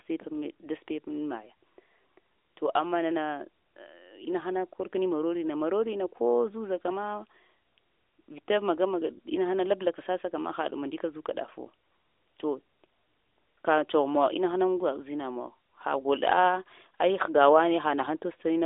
da-sep da sepe meɗ maya to amma nana inahana korkəni marorina, marorina ko zuzaka ma, vita maganagaɗ innaha lablaƙa səasaka ma haɗ mədika zukaɗafu to, ka tsogh muwa inahana ŋga uzina muwa ha gol ah ai həga wane ha nahaŋ toz daya